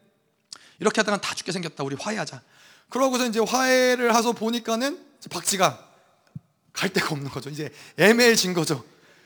이렇게 하다가 다 죽게 생겼다. 우리 화해하자. 그러고서 이제 화해를 하서 보니까는 박쥐가 갈 데가 없는 거죠. 이제 애매해진 거죠.